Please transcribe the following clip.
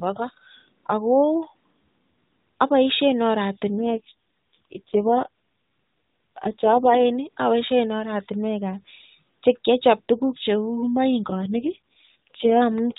koo ako aboishen oratinwek chebo chaboen aboishen oratinwekab chekiachop tukuk cheu maingonik cheamuche